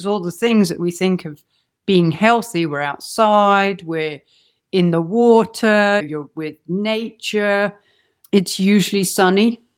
all the things that we think of being healthy. We're outside. We're in the water. You're with nature. It's usually sunny